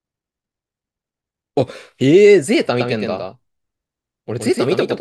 あ、へえゼータ見てんだ。俺、ゼータ見たこと